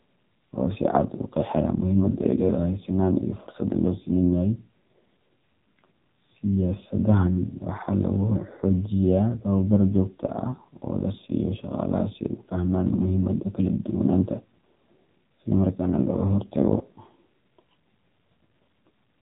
oo si cad u qeexaya muhiimadda ay leedahay sinnaan iyo fursad loo siman yahay. Siyaasadahan waxaa lagu xoojiyaa tababar joogto ah oo la siiyo shaqaalaha si ay u fahmaan muhiimadda kala duwanaanta, isla markaana looga hortago